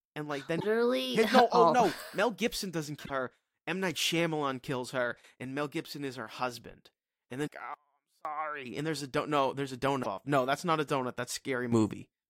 and like then literally. He, no, oh, oh no, Mel Gibson doesn't her. M Night Shyamalan kills her, and Mel Gibson is her husband. And then like, "Oh, sorry." And there's a do- not no, there's a donut involved. No, that's not a donut. That's scary movie.